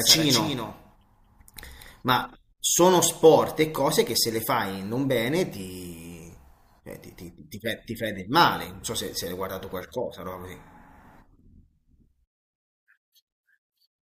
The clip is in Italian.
Saracino. Ma sono sport e cose che se le fai non bene ti, eh, ti, ti- ti- ti fai ti fai del male. Non so se, se hai guardato qualcosa, no?